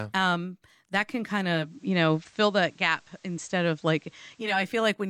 Um, that can kind of, you know, fill that gap instead of like, you know, I feel like when